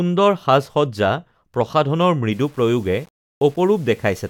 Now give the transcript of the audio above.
সুন্দৰ সাজসজ্জা প্ৰসাধনৰ মৃদু প্ৰয়োগে অপৰূপ দেখাইছে